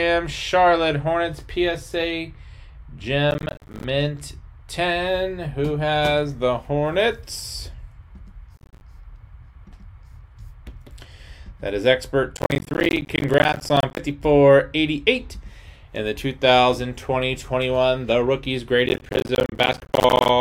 Graham, Charlotte Hornets, PSA Gem Mint 10. Who has the Hornets? That is Expert 23. Congrats on 5488 in the 2020-21 The Rookies Graded Prizm Basketball